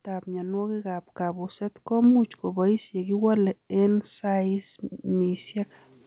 ap mionwogik ap kabuset komuch kobais yekiwalee ensaimisiek .